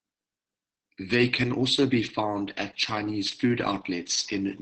They can also be found at Chinese food outlets in